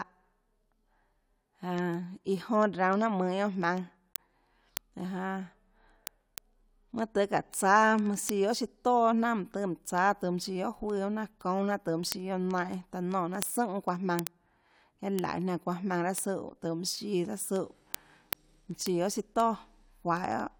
jan iã jonã raunå jnanà mønhå guionâ jmaùnâ jan jánâ mønâ tøhê çáå tsáâ mønã siã guiohà siâ toà guionà jnanà mønâ tøhê mánhå tsáâ tuhå mønã siã guiohà çuøâ guionâ jnanà jonã çoúnâ jnanà tuhå mønâ siã guionâ naínhã taã nonè jnanà súnhà çuaã jmaønã guiaâ laùhå niánã çuaã jmaønã raâ súhã tuhå mønã siã raâ súhã mønâ siã guiohà siâ toà çuahå guiohà